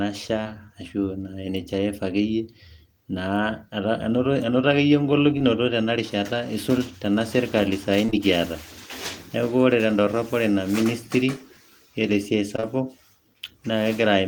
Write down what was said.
SHA ashu NHIF akeyie naa enoto akeyie eng`oloto aisula tena rishata eisul tena sirkali nikiata ore te dorrop ore ina ministry keeta esiai sapuk naa kegira